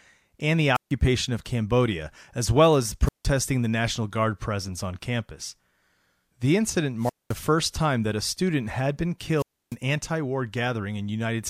and the occupation of Cambodia, as well as protesting the National Guard presence on campus. The incident first time that a student had been killed anti war gathering in United